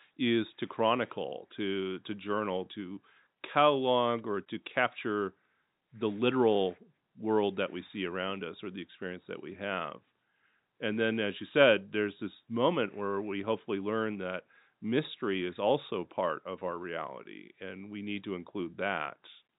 is to chronicle, to to journal, to catalog, or to capture the literal world that we see around us or the experience that we have. And then, as you said, there's this moment where we hopefully learn that mystery is also part of our reality, and we need to include that